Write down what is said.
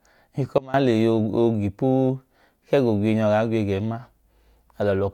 ọma i lẹ ooga ipu ku ẹga ogwiye gaa gwiye gẹn ma. Alọ lẹ